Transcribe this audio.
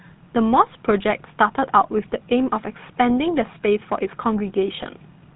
the mosque project started out with the aim of expanding the space for its congregation